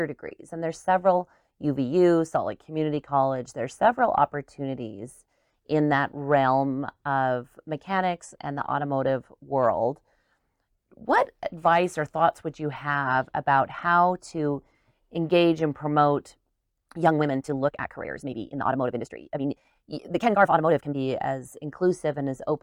degrees, and there's several UVU, Salt Lake Community College. There's several opportunities in that realm of mechanics and the automotive world. What advice or thoughts would you have about how to engage and promote young women to look at careers maybe in the automotive industry? I mean, the Ken Garff Automotive can be as inclusive and as open